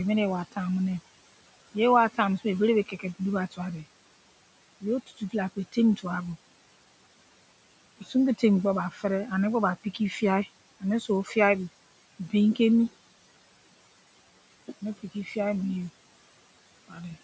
emini ona taumu nei ekpa taumu sin bo ebenbe kele kan aldi bulu mai furider yon ofutu kei fei kpo jaki tumi furbo osun ki tani kpo bai fidei anikpo piki fugai aniso too beinke mie aniso ofiga too ani piki fiyai mi yoi fadei